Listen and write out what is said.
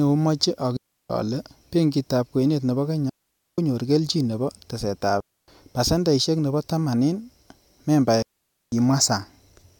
neomoche ager ale benkitab kwenet nebo kenya kokonyor kelchin nebo tesetab pasendeishek nebo taman en membaekyuk,''kimwa Sang.